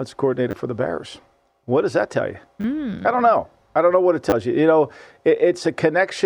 coordinator for the Bears. What does that tell you? Mm. I don't know. I don't know what it tells you. You know, it, it's a connection